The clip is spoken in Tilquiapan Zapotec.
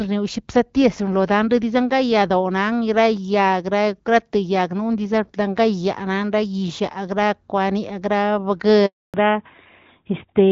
rewsheptiatieselodan danizangadyad' oran dii nan yagragrato yagnon dii zan langayaa andayishaa, agrakwaniꞌi agrabguelə gra edanizangadste